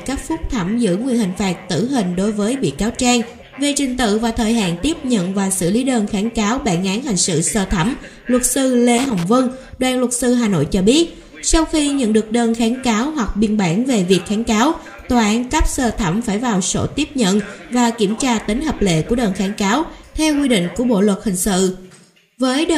các phúc thẩm giữ nguyên hình phạt tử hình đối với bị cáo Trang về trình tự và thời hạn tiếp nhận và xử lý đơn kháng cáo bản án hình sự sơ thẩm, luật sư Lê Hồng Vân, đoàn luật sư Hà Nội cho biết, sau khi nhận được đơn kháng cáo hoặc biên bản về việc kháng cáo, tòa án cấp sơ thẩm phải vào sổ tiếp nhận và kiểm tra tính hợp lệ của đơn kháng cáo theo quy định của Bộ luật hình sự. Với đơn